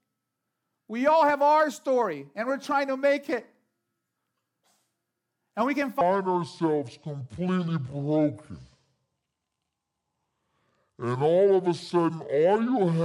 We all have our story and we're trying to make it. And we can find ourselves completely broken. And all of a sudden, all you